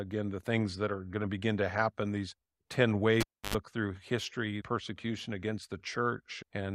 again the things that are going to begin to happen. These ten waves look through history, persecution against the church, and